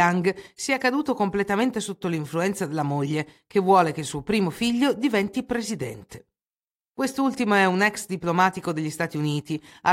Obiang sia caduto completamente sotto l'influenza della moglie, che vuole che il suo primo figlio diventi presidente. Quest'ultimo è un ex diplomatico degli Stati Uniti,